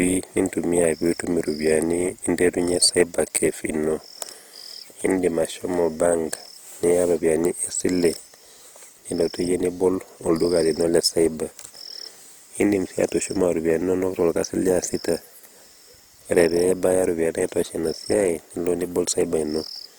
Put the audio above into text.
nintumia pee unterunye cyber cafe ino. idim ashomo bank niya itropiyiani esile, nilotu iyie nibol oldua lino le cyber idim sii atushuma iropiyiani inonok toolkasin liasita. ore pee ebaya iropiyiani naitosha ina siai, elo nibol cyber ino